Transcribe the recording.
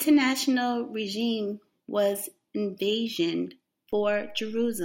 international regime was envisioned for Jerusalem.